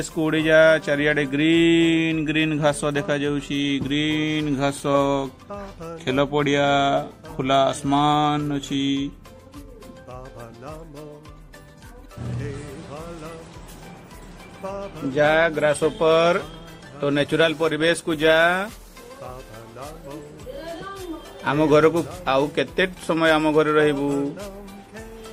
को उड़ी जा चार ग्रीन ग्रीन घास देखा ग्रीन घास खेल पड़िया खुला आसमान अच्छी जा ग्रासो पर तो नेचुरल परिवेश को जा आम घर को आते समय आम घर रही